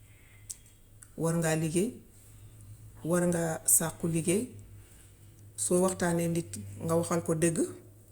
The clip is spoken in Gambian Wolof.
war ngaa liggéey war nga sàkku liggéey. Soo waxtaaneek nit nga waxal ko dëgg,